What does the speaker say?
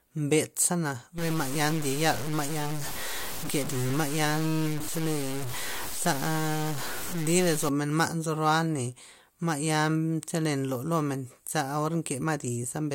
mbed' za'na ma' ya ndye yal nke di' ma'ya chele za nly lozomen ma' nzo ro'a ne ma' ya nlo lomen za or nke ma' di lomen mbez